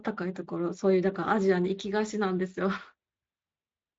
たかいところ、そういう、だからアジアに行きがちなんですよ。